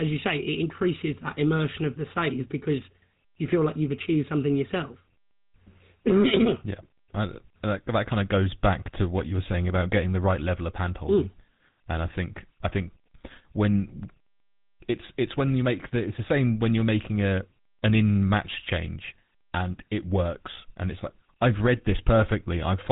as you say, it increases that immersion of the save because you feel like you've achieved something yourself. yeah, and that kind of goes back to what you were saying about getting the right level of handholding, mm. and I think I think when it's it's when you make the it's the same when you're making a an in match change and it works and it's like I've read this perfectly. I've